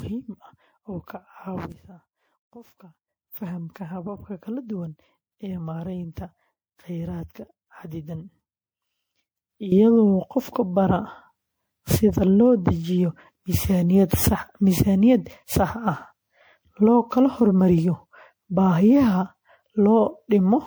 muhiim ah oo ka caawisa qofka fahamka hababka kala duwan ee maaraynta kheyraadka xaddidan, iyadoo qofka bara sida loo dejiyo miisaaniyad sax ah, loo kala hormariyo baahiyaha, loo dhimo